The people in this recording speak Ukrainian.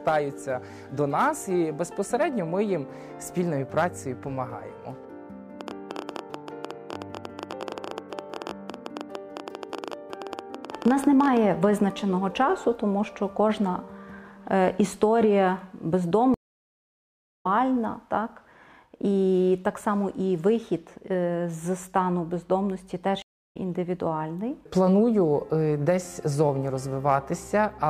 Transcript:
звертаються до нас, і безпосередньо ми їм спільною працею допомагаємо. У нас немає визначеного часу, тому що кожна е, історія бездомності індивідуальна, так? І так само і вихід е, з стану бездомності теж індивідуальний. Планую е, десь зовні розвиватися,